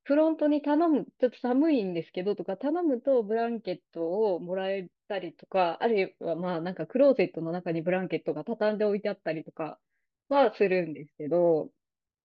フロントに頼む、ちょっと寒いんですけどとか、頼むとブランケットをもらえたりとか、あるいはまあ、なんかクローゼットの中にブランケットが畳んで置いてあったりとかはするんですけど、